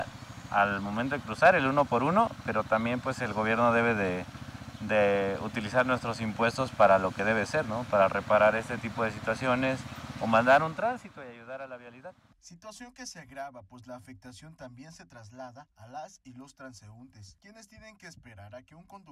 al momento de cruzar, el uno por uno, pero también pues el gobierno debe de, de utilizar nuestros impuestos para lo que debe ser, ¿no? Para reparar este tipo de situaciones o mandar un tránsito y ayudar a la vialidad. Situación que se agrava, pues la afectación también se traslada a las y los transeúntes, quienes tienen que esperar a que un